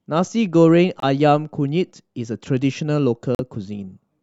Nasi Goreng Ayam Kunyit is a traditional local cuisine